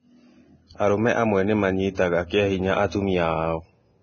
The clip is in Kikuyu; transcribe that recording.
Arũme amwe nĩmanyitaga kĩahinya atumia ao